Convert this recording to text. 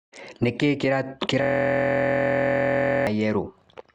Nĩkĩ kĩratũma yerũ.